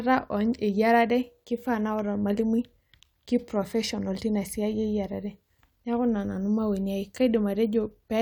eyiarare, kifaa na ore ormalimui, ki professional tinasiai eyiarare. Neeku ina nanu maoni ai. Kaidim atejo